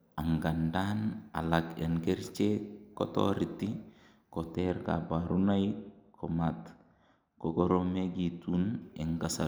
angandan, alak en kerichek kotoreti koter kaborunoik komat kokoromegitun en